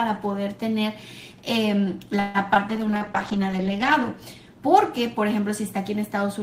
para poder tener em, la parte de una página de legado. Porque, por ejemplo, si está aquí en Estados